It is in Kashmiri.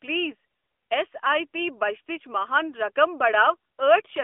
پلیٖز ایس آیۍ پی بچتٕچ ماہان رقم پڑاو ٲٹھ شؠتھ